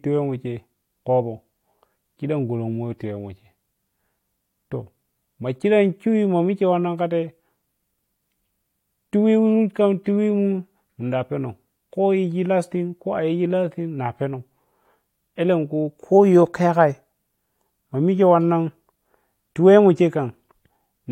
ti wemo eho kopou chidom golon we ti wemo te ma chidom chei ma miccho wanna katei tiwingum chun ti wimu munda penin tiyi alstin ko aryi lastin ma penon elenkui koyowka yagai ma mucche wannan to wmeoche kam